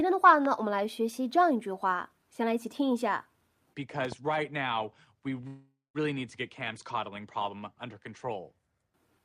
天的话呢，我们来学习这样一句话，先来一起听一下。Because right now we really need to get Cam's coddling problem under control.